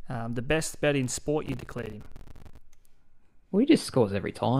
um, the best bet in sport. You declared him. Well, he just scores every time.